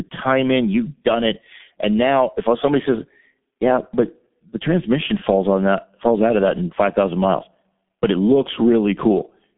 time in, you've done it, and now if somebody says, "Yeah, but the transmission falls on that falls out of that in five thousand miles," but it looks really cool,